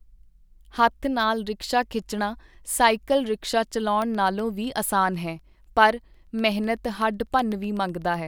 ਹੱਥ ਨਾਲ ਰਿਕਸ਼ਾ ਖਿੱਚਣਾ ਸਾਈਕਲ ਰਿਕਸ਼ਾ ਚੱਲਾਉਣ ਨਾਲੋਂ ਵੀ ਅਸਾਨ ਹੈ, ਪਰ ਮਿਹਨਤ ਹੱਡ-ਭੰਨਵੀਂ ਮੰਗਦਾ ਹੈ.